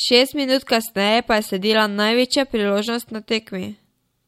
Šest minut kasneje pa je sledila največja priložnost na tekmi.